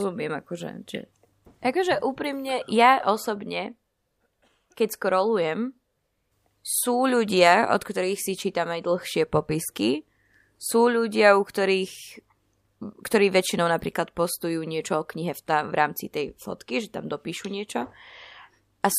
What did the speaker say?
rozumiem, akože, či Akože úprimne, ja osobne, keď scrollujem, sú ľudia, od ktorých si čítam aj dlhšie popisky, sú ľudia, u ktorých ktorí väčšinou napríklad postujú niečo o knihe v, tá, v rámci tej fotky, že tam dopíšu niečo. A